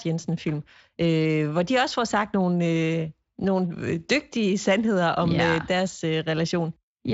ja. Jensen-film, øh, hvor de også får sagt nogle, øh, nogle øh, dygtige sandheder om ja. øh, deres øh, relation.